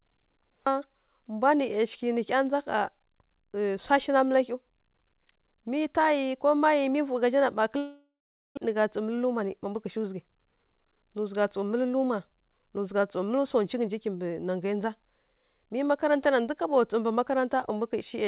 A mbwa nǝ ˈyashighǝ nǝ hya ndza ƙha swa shi na mǝla hyiw mi tayi ko mayi mǝ vu gha zha na ɓa kǝlǝ nǝ gha tsǝw mǝlǝ luma nǝ pa mbu kǝshi zughǝ nǝ zugha tsǝw mǝlǝ luma nǝ zugha tsǝw mǝlǝ swa nci ghǝnji kimbǝ naghai ndza mi makaranta na ndǝ kaɓo tsǝw mbǝ makaranta pa mbu kǝshi